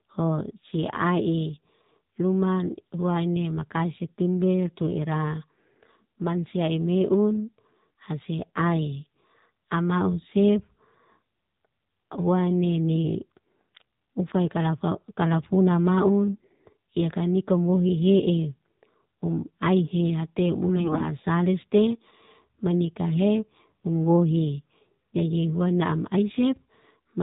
hoh sia'i. Luman huane makasitimbel tu ira. Mansia emeun hase'ai, amau sef huwanene. Ufai kalafai kalafunamaun yakaniko umwohi'hi e. Um ai hi hate unaiwa saleste, manika he, umwohi. Jadji huana am aisef